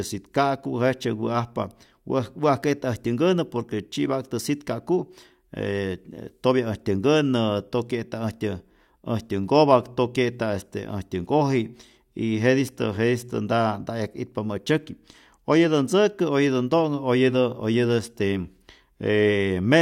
sitka'ku, jejtzye wä'ajpa pues wä'ajke'ta äjtyä nkänä por que tzyipa'ktä sitka'ku' e e tyopya äjtyä nkänä, tokye'ta äjtyä äjtyä nkopak, tyokye'ta este äjtyä nkoji y jetistä jetistä nta nta 'yak itpa mä'tzyäki', oyetä ntzäkä, oyetä nto'nhä, oyetä oyetä este ee